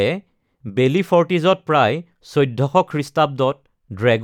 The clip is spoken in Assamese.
বেলিফৰ্টিছত প্ৰায় ১৪০০ খ্ৰীঃত